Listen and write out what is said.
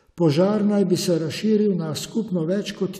Požar naj bi se razširil na skupno več kot